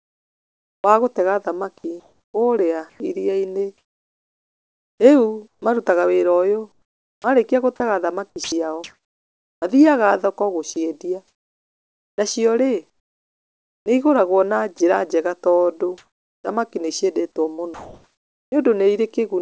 wa gũtega thamaki kũrĩa iriya-inĩ, rĩu marutaga wĩra ũyũ, marĩkia gũtega thamaki ciao, mathiaga thoko gũciendia, nacio-rĩ, nĩ igũragwo na njĩra njega, tondũ thamaki nĩ ciendetwo mũno, nĩ ũndũ nĩ irĩ kĩguni